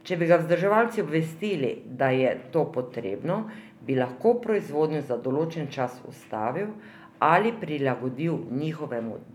Če bi ga vzdrževalci obvestili, da je to potrebno, bi lahko proizvodnjo za določen čas ustavil ali prilagodil njihovemu